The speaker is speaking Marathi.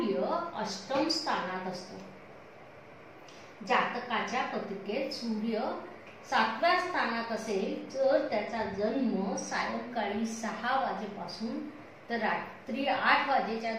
अष्टम स्थानात असतो जातकाच्या पत्रिकेत सूर्य सातव्या स्थानात असेल तर त्याचा जन्म सायंकाळी सहा वाजेपासून तर रात्री आठ वाजेच्या